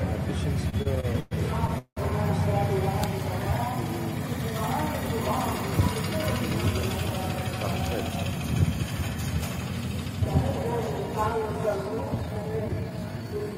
చాలు